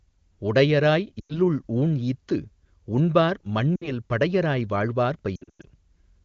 உடையராய் இல்லுள் ஊண் ஈத்து, உண்பார் மண்மேல் படையராய் வாழ்வார் பயின்று